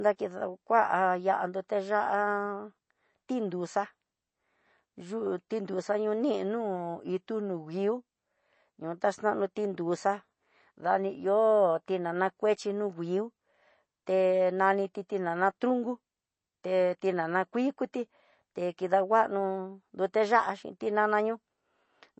nakidankua ya nakido ndute ya'á tinduxa yuu tinduxa ñoni nó'o, ituu no nguió taxtano ti nruxa a ihó tinana kuexhi no nguiú, te naniti tinana trunku, te tinana kui kuté te danguano nrute ya'á xhin tinana, ño